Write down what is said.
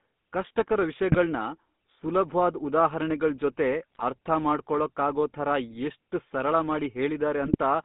ಕಷ್ಟಕರ ವಿಷ್ಯಗಳ್ನ ಸುಲಭ್ವಾದ್ ಉದಾಹರಣೆಗಳ್ ಜೊತೆ ಅರ್ಥಮಾಡ್ಕೊಳಕ್ಕಾಗೋ ಥರ ಎಷ್ಟ್ ಸರಳ ಮಾಡಿ ಹೇಳಿದಾರೆ ಅಂತ